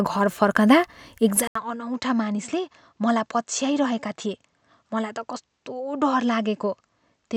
घर फर्कँदा एकजना अनौठा मानिसले मलाई पछ्याइरहेका थिए। मलाई त कस्तो डर लागेको,